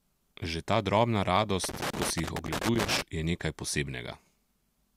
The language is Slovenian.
Že ta drobna radost, ko si jih ogleduješ, je nekaj posebnega!